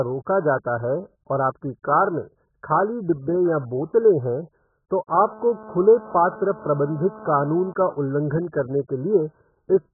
रोका जाता है और आपकी कार में खाली डिब्बे या बोतलें हैं, तो आपको खुले पात्र प्रबंधित कानून का उल्लंघन करने के लिए एक